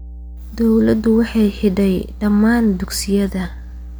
Dawladdu waxay xidhay dhammaan dugsiyada